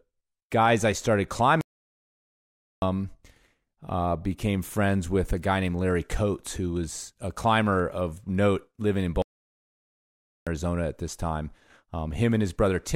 guys I started climbing them uh, became friends with a guy named Larry Coats who was a climber of note living in Boulder Arizona at this time um, him and his brother Tim